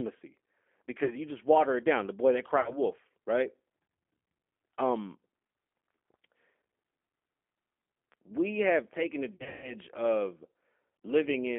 because you just water it down. The boy that cried wolf, right? Um, we have taken advantage of living